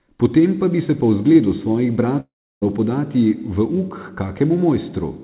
Potem pa bi se po vzgledu svojih bratov moral podati v uk h kakemu mojstru.